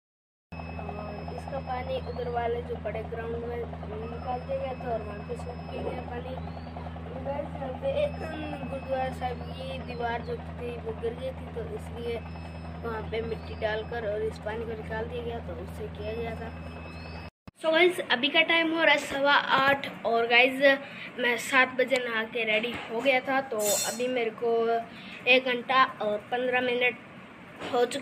है का पानी उधर वाले जो बड़े ग्राउंड में निकाल दिया गया था और वहाँ पे सूख भी गया पानी गुरुद्वारा साहब की दीवार जो थी वो गिर गई थी तो इसलिए वहाँ पे मिट्टी डालकर और इस पानी को निकाल दिया गया तो उससे किया गया था सो so गाइज अभी का टाइम हो रहा है सवा आठ और गाइज मैं सात बजे नहा के रेडी हो गया था तो अभी मेरे को एक घंटा और पंद्रह मिनट हो